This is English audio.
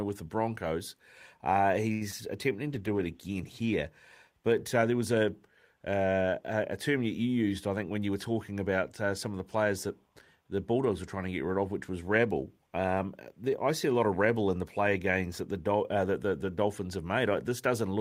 with the Broncos. Uh, he's attempting to do it again here, but uh, there was a, a term that you used, I think, when you were talking about some of the players that the Bulldogs were trying to get rid of, which was rabble. Um, the, I see a lot of rebel in the player gains that the Dol- uh, that the, the, Dolphins have made. I, this doesn't